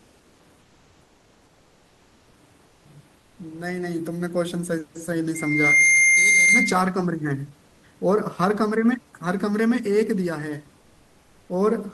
नहीं नहीं तुमने क्वेश्चन सही सही नहीं समझा एक घर में चार कमरे हैं और हर कमरे में हर कमरे में एक दिया है और